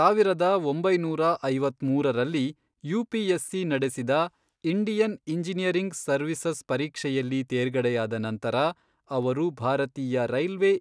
ಸಾವಿರದ ಒಂಬೈನೂರ ಐವತ್ಮೂರರಲ್ಲಿ, ಯುಪಿಎಸ್ಸಿ ನಡೆಸಿದ ಇಂಡಿಯನ್ ಇಂಜಿನಿಯರಿಂಗ್ ಸರ್ವೀಸಸ್ ಪರೀಕ್ಷೆಯಲ್ಲಿ ತೇರ್ಗಡೆಯಾದ ನಂತರ ಅವರು ಭಾರತೀಯ ರೈಲ್ವೇ